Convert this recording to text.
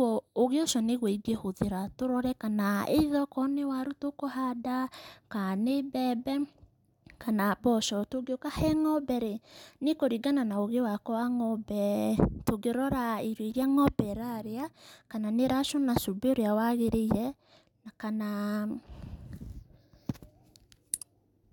ũcio nĩguo ingĩhũthĩra tũrone kana, akorwo nĩ waru tũkũhanda ,kana okorwo nĩ mbembe kana nĩ mboco. Tũngĩũka harĩ ng'ombe rĩ ,niĩ kũringana na ũgĩ wakwa wa ng'ombe, tũngĩrora irio iria ng'ombe ĩrarĩa ,kana nĩ ĩracũna cumbĩ ũrĩa yagĩrĩire na kana.